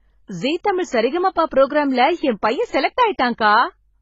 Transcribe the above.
ஜீ தமிழ் சரிகமப ப்ரோகிராம்ல என் பையன் செலக்ட் ஆயிட்டான் அக்கா.